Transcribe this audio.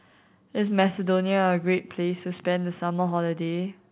is Macedonia a great place to spend the summer holiday